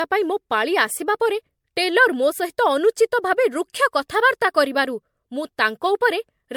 ପାଇଁ ମୋ ପାଳି ଆସିବା ପରେ ଟେଲର୍ ମୋ ସହିତ ଅନୁଚିତ ଭାବେ ରୁକ୍ଷ କଥାବାର୍ତ୍ତା କରିବାରୁ ମୁଁ ତାଙ୍କ ଉପରେ